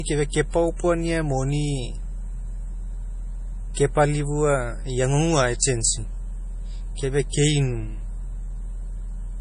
keafaia kepaopoania monj kepalifua e'i aguagu aecahngei keafia keinu